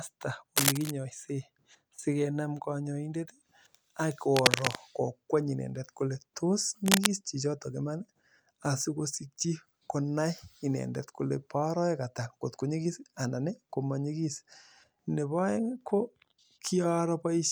masta oleginyoisen, sikenam konyoindet ii ak koroo kokweny inendet kole tos nyigis chichitok iman ii asikosikyi konai inendet kole bo orowek ata kotko nyigis ii anan komanyigis, nebo oeng ii ko kioroo